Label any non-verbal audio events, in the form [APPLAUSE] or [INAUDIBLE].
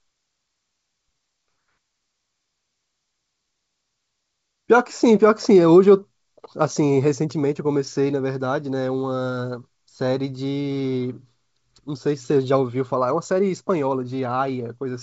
[LAUGHS] Pior que sim, pior que sim. É, Hoje eu, assim, recentemente eu comecei, na verdade, né, uma série de... Não sei se você já ouviu falar, é uma série espanhola de Aia, coisa